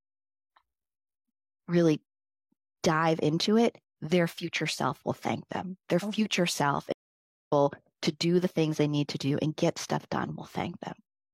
really dive into it, their future self will thank them. Their okay. future self able to do the things they need to do and get stuff done will thank them.